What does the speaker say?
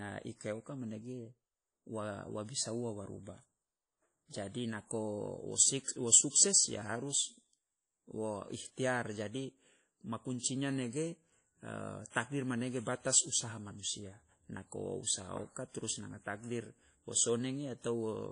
ika oka manege wa- wa bisa ua wa rubah. Jadi nako wo sik- wo sukses ya harus wo ikhtiar jadi ma kuncinya nege takdir manege batas usaha manusia, nako usaha oka trus nanga takdir wo sonenge atau